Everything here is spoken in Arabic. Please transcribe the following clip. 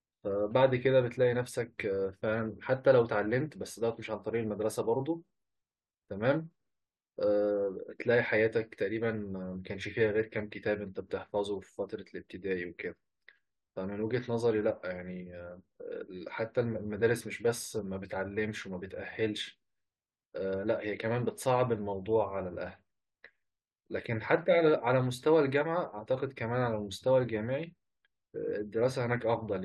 فبعد كده بتلاقي نفسك آه، فعلا حتى لو اتعلمت بس دوت مش عن طريق المدرسة برضه تمام آه، تلاقي حياتك تقريبا ما كانش فيها غير كام كتاب انت بتحفظه في فترة الابتدائي وكده فمن وجهة نظري لا يعني آه، حتى الم- المدارس مش بس ما بتعلمش وما بتأهلش آه، لا هي كمان بتصعب الموضوع على الأهل لكن حتى على على مستوى الجامعة أعتقد كمان على المستوى الجامعي آه، الدراسة هناك أفضل